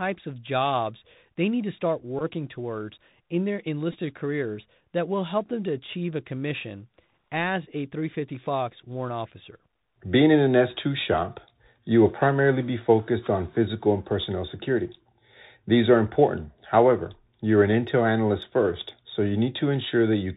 types of jobs they need to start working towards in their enlisted careers that will help them to achieve a commission as a 350 Fox warrant officer? Being in an S2 shop, you will primarily be focused on physical and personnel security. These are important. However, you're an intel analyst first, so you need to ensure that you